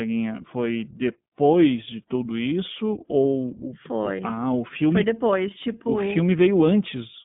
coleguinha foi depois depois de tudo isso ou o, foi ah o filme foi depois tipo o filme veio antes